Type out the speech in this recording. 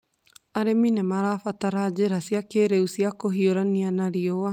Arĩmi nĩ marabatara njĩra cia kĩĩrĩu cia kũhiũrania na riũa.